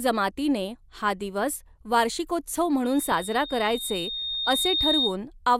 जमातीने हा दिवस वार्षिकोत्सव म्हणून साजरा करायचे असे ठरवून